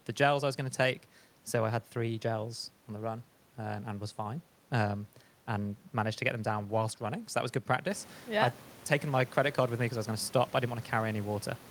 the gels I was going to take, so I had three gels on the run, uh, and, and was fine. Um, and managed to get them down whilst running. So that was good practice. Yeah. I taken my credit card with me because I was going to stop. I didn't want to carry any water,